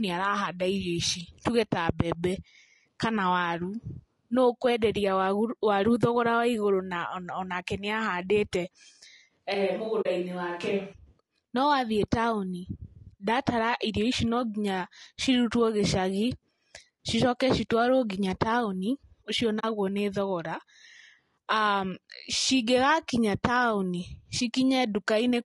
nĩarahanda irio ici tuge ta mbembe kana waru. Nũ ũkũenderia waru thogora wa igũrũ na onake nĩ ahandĩte mũgũnda-inĩ wake? No wathiĩ taũni, ndatara irio ici no nginya cirutwo gĩcagi cicoke citwarũo nginya taũni, ũcio naguo nĩ thogora. Cingĩgakinya taũni, cikinye nduka-inĩ